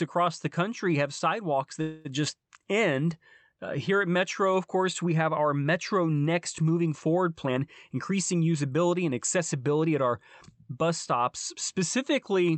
across the country have sidewalks that just end. Uh, here at Metro, of course, we have our Metro Next Moving Forward plan, increasing usability and accessibility at our bus stops. Specifically,